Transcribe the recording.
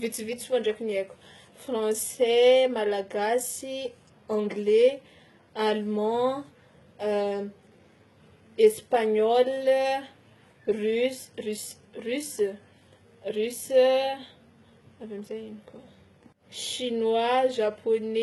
vitsivitsy fao ndraiky ny haiko: francais, malagasy, anglais, alleman, espagnol, russe russe russe russe; avy eo am'zay ino koa, chinois, japonais,